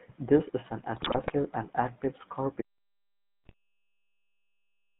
This is an aggressive and active scorpion,